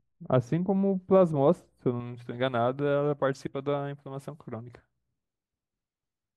Assim como o plasmócito, se eu não estou enganado, ela participa da inflamação crônica.